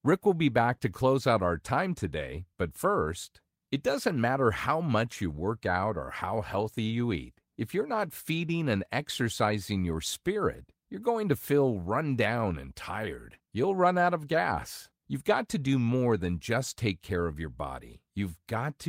Rick will be back to close out our time today, but first, it doesn't matter how much you work out or how healthy you eat. If you're not feeding and exercising your spirit, you're going to feel run down and tired. You'll run out of gas. You've got to do more than just take care of your body. You've got